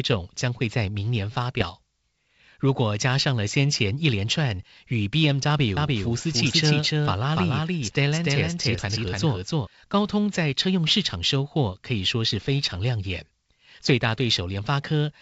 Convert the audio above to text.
种将会在明年发表。如果加上了先前一连串与 BMW、福斯汽车、法拉利、Stellantis 集团的合作，高通在车用市场收获可以说是非常亮眼。最大对手联发科